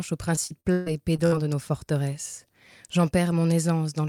aux principes plats et pédants de nos forteresses. J'en perds mon aisance dans le